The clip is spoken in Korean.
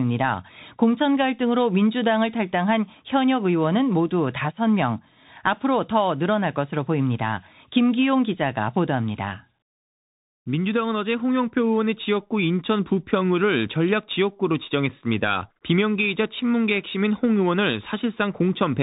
보입니다. 공천 갈등으로 민주당을 탈당한 현역 의원은 모두 5명. 앞으로 더 늘어날 것으로 보입니다. 김기용 기자가 보도합니다. 민주당은 어제 홍영표 의원의 지역구 인천 부평구를 전략 지역구로 지정했습니다. 비명계이자 친문계 핵심인 홍 의원을 사실상 공천